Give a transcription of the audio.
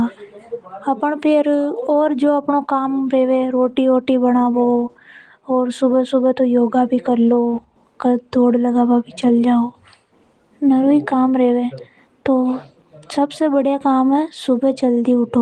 और फेर रोटी बना बो दौड़ लगाने असो नरो ही काम रेवे। तो सबसे बढ़िया काम है सुबह जल्दी उठ बो।